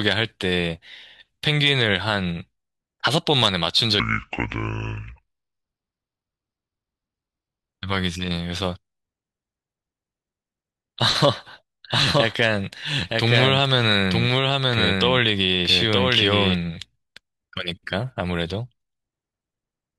할 때 펭귄을 한 다섯 번 만에 맞춘 적이 있거든. 대박이지. 그래서 약간 동물 하면은 그 떠올리기 쉬운 귀여운 거니까 아무래도